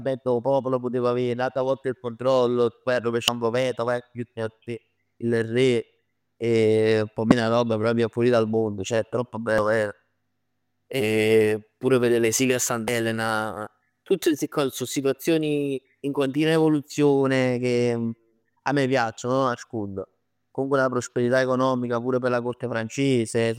'o popolo putev avè nata vota il controllo, vai a rovescià un governo, vai a il re. P' una roba proprio fuori dal mondo, ceh, è troppo bello 'o ver. E pure verè l'esilio a Sant'Elena, tutt sti cos, so situazioni in continua evoluzione, che a me piacciono non lo nascondo. Comunque una prosperità economica, pure per la corte francese.